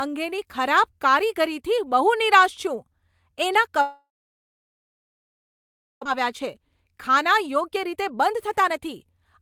અંગેની ખરાબ કારીગરીથી બહુ નિરાશ છું. એનાં આવ્યાં છે, ખાનાં યોગ્ય રીતે બંધ થતાં નથી